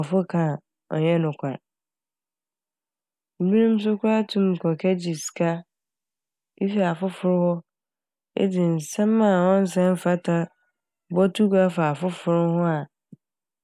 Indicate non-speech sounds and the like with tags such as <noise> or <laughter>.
ka a ɔnnyɛ nokwar, binom so koraa tum kɔ kɛgye sika efi afofor hɔ edze nsɛm a ɔnnsɛ <noise> mmfata bɔto gua fa afofor ho a